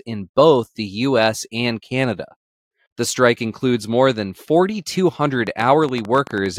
in both the US and Canada. The strike includes more than 4,200 hourly workers